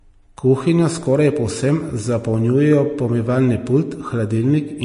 Kuhinjo skoraj povsem zapolnjujejo pomivalni pult, hladilnik